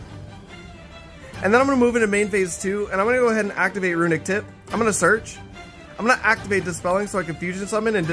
And then I'm gonna move into main phase two, and I'm gonna go ahead and activate Runick Tip. I'm gonna search. I'm gonna activate Dispelling so I can Fusion Summon and